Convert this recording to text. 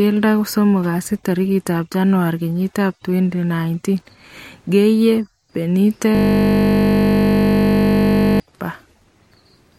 geldo kosomok kasi tarikit ab januar kenyit ab twendi nindin ,Gueye, Benitez, Pogba